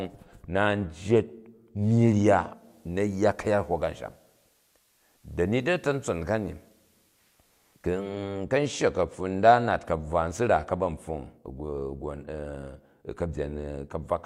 na n jyet myyi rya. N na̱ yya ka̱yal hok a̱nsham. Dani di a̱ta̱ntson kani, ku̱ n ka̱ shyek ka̱pfun nda nal ka̱buwa, u sira ka̱ba̱ pfong ka̱bvwa